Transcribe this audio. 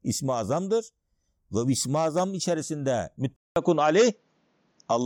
ismi azamdır ve ismi azam içerisinde müttefekun Ali,